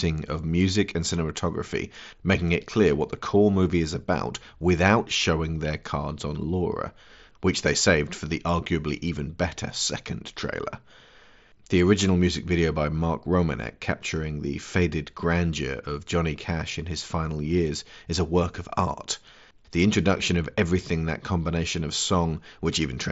of music and cinematography, making it clear what the core movie is about without showing their cards on Laura, which they saved for the arguably even better second trailer. The original music video by Mark Romanek, capturing the faded grandeur of Johnny Cash in his final years, is a work of art the introduction of everything, that combination of song, which even Trent